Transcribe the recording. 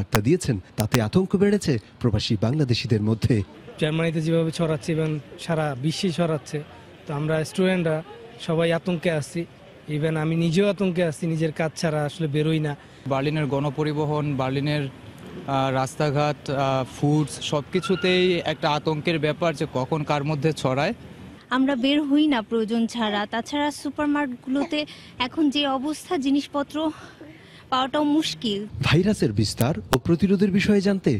বার্তা দিয়েছেন তাতে আতঙ্ক বেড়েছে প্রবাসী বাংলাদেশিদের মধ্যে জার্মানিতে যেভাবে ছড়াচ্ছে এবং সারা বিশ্বে ছড়াচ্ছে তো আমরা স্টুডেন্টরা সবাই আতঙ্কে আসছি ইভেন আমি নিজেও আতঙ্কে আসছি নিজের কাজ ছাড়া আসলে বেরোই না বার্লিনের গণপরিবহন বার্লিনের রাস্তাঘাট ফুডস সব কিছুতেই একটা আতঙ্কের ব্যাপার যে কখন কার মধ্যে ছড়ায় আমরা বের হই না প্রয়োজন ছাড়া তাছাড়া সুপারমার্টগুলোতে এখন যে অবস্থা জিনিসপত্র পাওয়াটাও মুশকিল ভাইরাসের বিস্তার ও প্রতিরোধের বিষয়ে জানতে